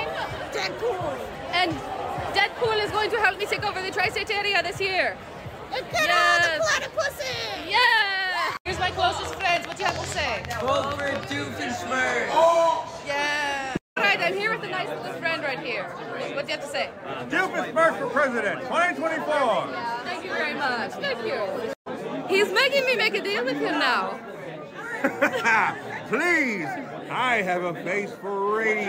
Deadpool! And Deadpool is going to help me take over the tri-state area this year. And get yes. all the platypuses! Yeah! Here's my closest friends, what do you have to say? Vote nice friend right here. What do you have to say? Cupid's Birth for President 2024. Thank you very much. Thank you. He's making me make a deal with him now. Please, I have a face for